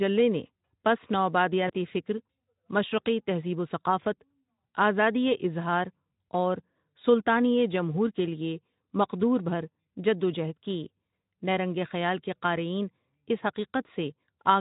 مجلے نے پس نو آبادیاتی فکر، مشرقی تہذیب و ثقافت، آزادیِ اظہار اور سلطانی ٔ جمہور کے لیے مقدور بھر جد و جہد کی نیرنگ خیال کے قارئین اس حقیقت سے آ